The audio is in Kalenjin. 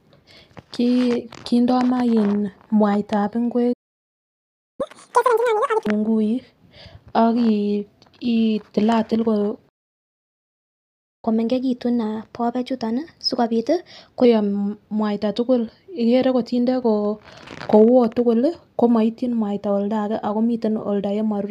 Kindo maah mwaitab ngwek, kesekenji nyanyik ak kitunguik ak itilatil komengekitun bobet chuton sikobit koyom mwaita tugul. Ikere kotinde kowo tugul komoityin mwaita oldge ako miten oldo yemorure